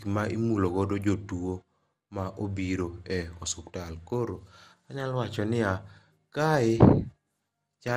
ma imulogodo jotuo ma obiro e osuptal. Koro anyalo wacho niya, kae chal